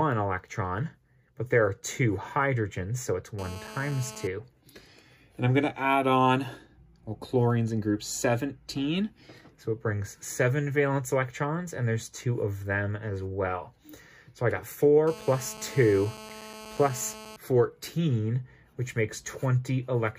electron, but there are two hydrogens, so it's 1 times 2. And I'm going to add on well, chlorine's in group 17, so it brings seven valence electrons, and there's two of them as well. So I got 4 plus 2 plus 14, which makes 20